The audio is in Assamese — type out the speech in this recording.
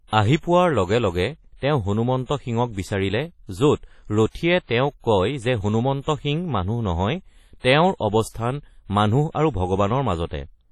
আহি পোৱাৰ লগে লগে তেওঁ হনুমন্ত সিংক বিচাৰিলে য’ত ৰথীয়ে তেওঁক কয় যে হনুমন্ত সিং মানুহ নহয়, তেওঁৰ অৱস্থান মানুহ আৰু ভগৱানৰ মাজতে।